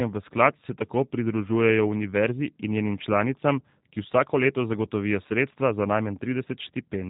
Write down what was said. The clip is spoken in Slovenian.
v sklad se tako pridružujejo univerzi in njenim članicam, ki vsako leto zagotovijo sredstva za najmanj trideset štipendij.